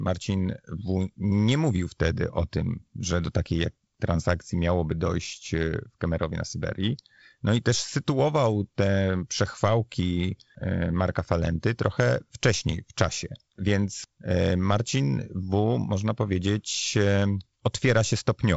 Marcin w. nie mówił wtedy o tym, że do takiej transakcji miałoby dojść y, w Kemerowie na Syberii. No i też sytuował te przechwałki y, Marka Falenty trochę wcześniej, w czasie. Więc y, Marcin W., można powiedzieć, otwiera się stopniowo,